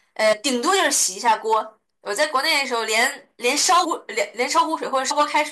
呃，顶多就是洗一下锅。我在国内的时候连连烧壶连连烧壶水或者烧锅开